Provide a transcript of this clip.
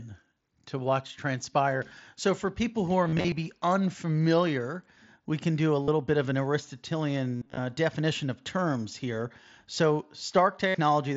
to watch transpire. So, for people who are maybe unfamiliar, we can do a little bit of an Aristotelian uh, definition of terms here. So, Stark technology,